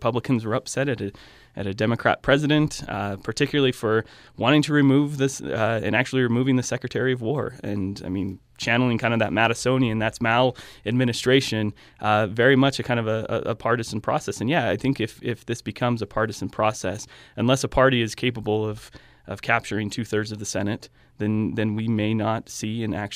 Republicans were upset at a, at a Democrat president, uh, particularly for wanting to remove this uh, and actually removing the Secretary of War. And I mean, channeling kind of that Madisonian, that's Mal administration, uh, very much a kind of a, a, partisan process. And yeah, I think if, if this becomes a partisan process, unless a party is capable of, of capturing two thirds of the Senate, then then we may not see an